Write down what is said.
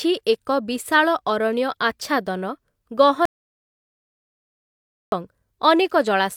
ଏକ ବିଶାଳ ଅରଣ୍ୟ ଆଚ୍ଛାଦନ, ଗହନ ଏବଂ ଅନେକ ଜଳାଶୟ